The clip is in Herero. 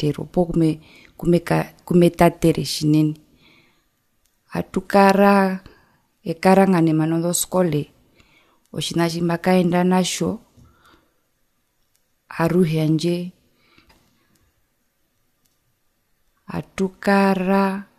poo kumekaa kumetatere tjinene atukara ekara nganda emana ozoskole otjina tji mbakaenda natjo aruhe handje atukara